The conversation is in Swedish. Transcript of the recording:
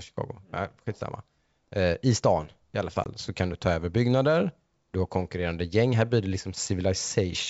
Chicago. Nej, skitsamma. Eh, I stan i alla fall så kan du ta över byggnader. Du har konkurrerande gäng. Här blir det liksom civilization